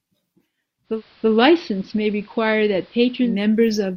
The license may require that patrons be members of